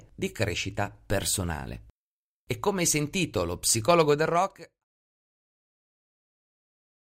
di crescita personale. E come hai sentito, lo psicologo del rock avrebbe potuto parlare per ore e